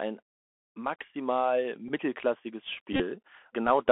ein maximal mittelklassiges Spiel. Genau